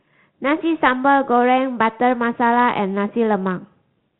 Nasi Sambal Goreng Butter Masala and Nasi Lemak